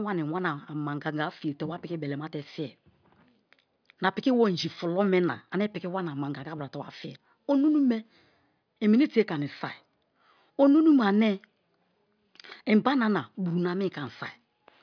wani wana amangaga fiye te wapiki bele ma te fiye na piki iwo iriji fulo me na ane piki wana mangaga bra te wa fiye. Onūnū me i meni tie ke ani soi. Onumume ane mbana na buru na ane ike ani soi